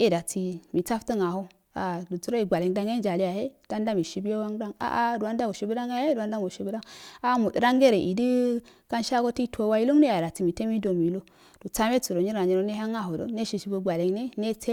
e dasi maisal tən aho a sərogi gwalen dam yeu njaliua he dan da mushebuyo wandan a'a duwanda washibudang ahe duwan da gere edə gange shhso to ito wa dungne yo yahe dabi mito iduwo milu samesudo nyiro milu samesudo nyiro nehangahodo ne shishibu gwalengne ne